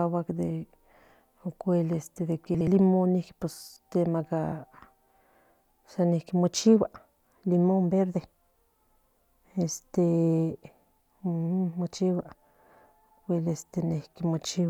tlecahuatl ocuel de que limonts yemaca san mo chigua limón verde este mochigua ocuel mochigua